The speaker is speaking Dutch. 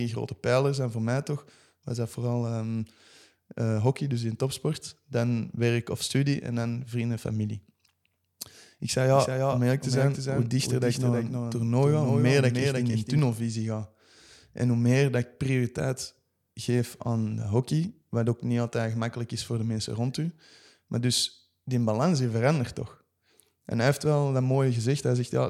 grote pijlers. En voor mij toch was dat vooral eh, hockey, dus in topsport. Dan werk of studie en dan vrienden en familie. Ik zei ja, om eerlijk te zijn, hoe dichter dat ik naar een toernooi ga, hoe meer dat ik echt in die tunnelvisie ga. En hoe meer dat ik prioriteit geef aan hockey, wat ook niet altijd gemakkelijk is voor de mensen rond u. Maar dus die balans die verandert toch. En hij heeft wel dat mooie gezicht. Hij zegt, ja,